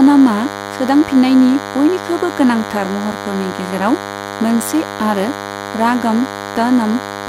तनमआ सोदांफिननायनि बयनिख्रुइबो गोनांथार महरफोरनि गेजेराव मोनसे आरो रागम तनम